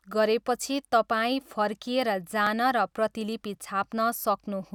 गरेपछि तपाईँ फर्किएर जान र प्रतिलिपि छाप्न सक्नुहुन्न।